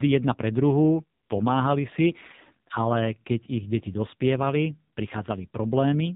vždy jedna pre druhú, pomáhali si, ale keď ich deti dospievali, prichádzali problémy